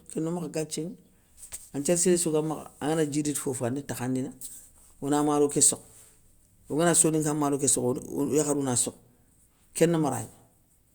kéno makha gathiégna, an nthiér siréssou ga makha angana djidi ti fofo ana takhandina, ona maro ké sokho, ogana soninka maro ké sokho od o yakharou na sokho kéneu mara gna.